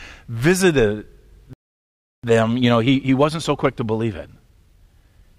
visited them, you know, he, he wasn't so quick to believe it.